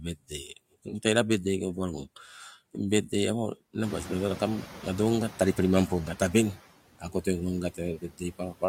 bet dei pagaloitai la bet dei gawabalung. Teng bet dei awa menabas tete lakang nadonga talipelimamponga tabeng, auka teukanga tee tei ule palapalana.